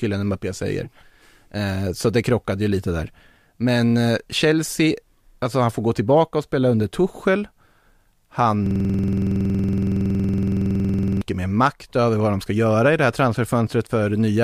killen Mbappé säger. Eh, så det krockade ju lite där. Men eh, Chelsea, alltså han får gå tillbaka och spela under Tuchel. Han mycket mer makt över vad de ska göra i det här transferfönstret för nya